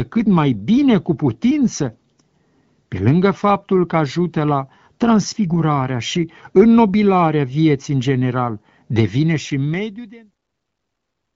cât mai bine cu putință, pe lângă faptul că ajută la transfigurarea și înnobilarea vieții în general, devine și mediu de întâlnire cu Dumnezeu.